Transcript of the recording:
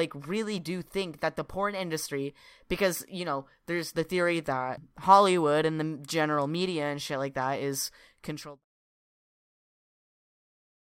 like really do think that the porn industry because you know there's the theory that hollywood and the general media and shit like that is controlled by the Jews, and porn is part of